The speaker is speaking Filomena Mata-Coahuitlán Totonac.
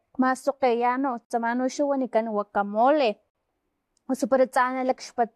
maskgokgeya no tsama no xa wanikan wakamole, osu para tsa na lakxpatay